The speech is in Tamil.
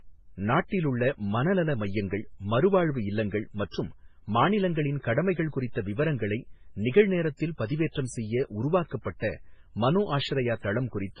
நாட்டிலுள்ள மனநல மையங்கள், மறுவாழ்வு இல்லங்கள் மற்றும் மாநிலங்களின் கடமைகள் குறித்த விவரங்களை நிகழ்நேரத்தில் பதிவேற்றம் செய்ய உருவாக்கப்பட்ட மனோஆஷ்ரயா தளம் குறித்து